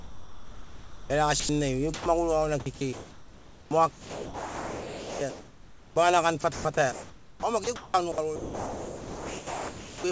eragasininai gegu maguri garona kekei moga kekei bagana verere iagia bagana gani fatafata ia au maki gegu tanu garori mabarari nuganai kekei mai tugamagi kekei tu gegu ai